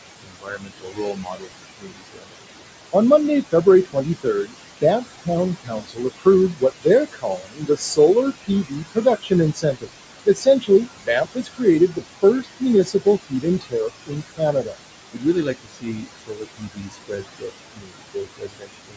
an environmental role model for communities around the world. On Monday, February 23rd, Banff Town Council approved what they're calling the Solar PV Production Incentive. Essentially, Banff has created the first municipal feed in tariff in Canada. We'd really like to see solar PV spread throughout the community, both residentially